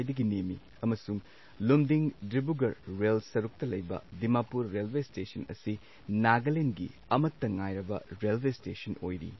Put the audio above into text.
ꯅꯦꯝꯃꯤ ꯑꯃꯁꯨꯡ ꯂꯨꯝꯗꯤꯡ ꯗꯤꯕ꯭ꯔꯨꯒꯔ ꯔꯦꯜ ꯁꯔꯨꯛꯇ ꯂꯩꯕ ꯗꯤꯃꯥꯄꯨꯔ ꯔꯦꯜꯋꯦ ꯁ꯭ꯇꯦꯁꯟ ꯑꯁꯤ ꯅꯥꯒꯥꯂꯦꯟꯗꯒꯤ ꯑꯃꯠꯇ ꯉꯥꯏꯔꯕ ꯔꯦꯜꯋꯦ ꯁ꯭ꯇꯦꯁꯟ ꯑꯣꯏꯔꯤ꯫